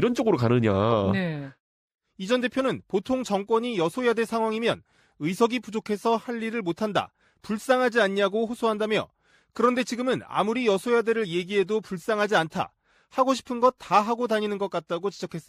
이런 쪽으로 가느냐. 네. 이전 대표는 보통 정권이 여소야대 상황이면 의석이 부족해서 할 일을 못한다. 불쌍하지 않냐고 호소한다며 그런데 지금은 아무리 여소야대를 얘기해도 불쌍하지 않다. 하고 싶은 것 다 하고 다니는 것 같다고 지적했습니다.